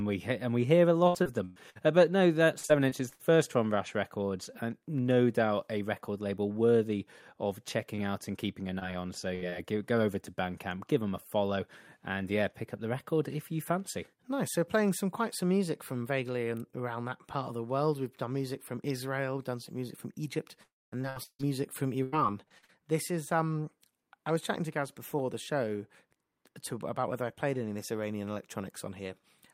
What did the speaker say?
we and we hear a lot of them, uh, but no, that seven inch is the first from Raash Records, and no doubt a record label worthy of checking out and keeping an eye on. So yeah, go, go over to Bandcamp, give them a follow, and yeah, pick up the record if you fancy. Nice. So playing some quite some music from vaguely around that part of the world. We've done music from Israel, done some music from Egypt, and now some music from Iran. This is um I was chatting to Gaz before the show to about whether I played any of this Iranian electronics on here.